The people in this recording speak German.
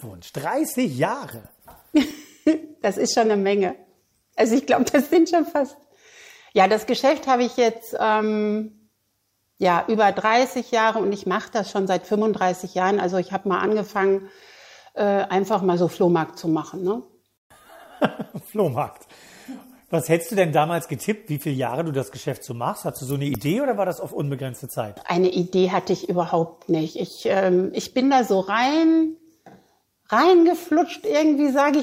Glückwunsch. 30 Jahre. das ist schon eine Menge. Also ich glaube, das sind schon fast. Ja, das Geschäft habe ich jetzt ähm, ja, über 30 Jahre und ich mache das schon seit 35 Jahren. Also ich habe mal angefangen, äh, einfach mal so Flohmarkt zu machen. Ne? Flohmarkt. Was hättest du denn damals getippt, wie viele Jahre du das Geschäft so machst? Hattest du so eine Idee oder war das auf unbegrenzte Zeit? Eine Idee hatte ich überhaupt nicht. Ich, ähm, ich bin da so rein, reingeflutscht irgendwie, sage